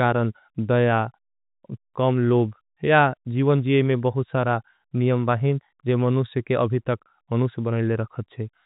कारण दया कॉम लोब या जीवन जीए में। बहुत सारा नियम बाहिन जो मनुसे के अभी तक मनुस बनैले रखत। छेनहीं